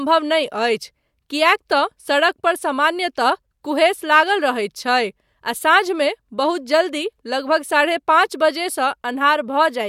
सम्भव नहि अछि, किएक तँ सड़कपर सामान्यतः कुहेस लागल रहैत छैक, आ साँझमे, बहुत जल्दी, लगभग साढ़े पाञ्च बजेसँ अन्हार भऽ